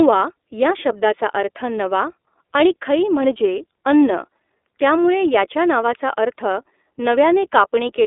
नुआ या शब्दाचा अर्थ नवा आणि खई म्हणजे अन्न, त्यामुळे याच्या नावाचा अर्थ नव्याने कापणी